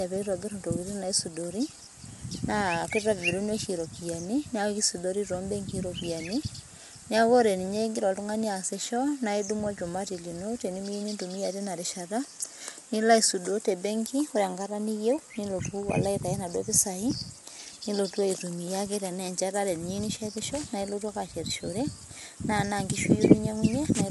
peitobir ndokitin naisudori naa keitobiruni oshi iropiani neisudoori too imbenkii iropiani niaku ore ninye igira oltungani aasisho naa idumu olchumati lino teniyieu nintumia teina rishata nilo asidoo te benki ore enkata niyieu nilotu aitayu inaduo pisai nilotu aitumia tenaa enjetare iyieu nishetisho naa ilotu ake ashetishore naa tenaa nkishu iyie ninyangunye naa